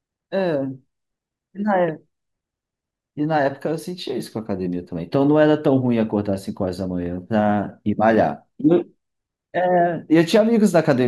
é, na E na época eu sentia isso com a academia também. Então não era tão ruim acordar às 5 horas da manhã para ir malhar. E eu, é, e eu tinha amigos da academia